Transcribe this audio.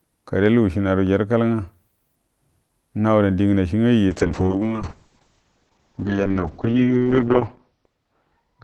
kare lugu shi naru jarəkal ngə nawudan di ngənashi nga yi italə fagu nga gəjannau gujee kəre